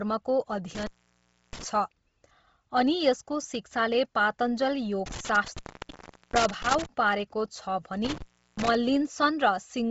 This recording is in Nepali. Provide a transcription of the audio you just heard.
धर्मको अध्ययन छ अनि यसको शिक्षाले पातञ्जल पारेको छ भनी मल्लिन्सन र